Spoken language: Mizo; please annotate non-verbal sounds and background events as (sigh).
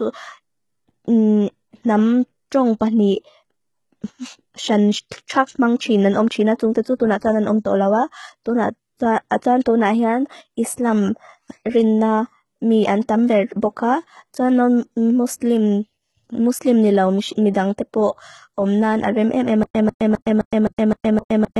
(hesitation) Nam trung pah (hesitation) (noise) ni shan shak mang chinan. Om chinan trung tetu. Tuan a tuan an om tulawa. Tuan a tuan tuan a hian Islam rinna mi an tamber boka. Tuan (hesitation) non Muslim. Muslim nila om midang tepo. Om nan RMMM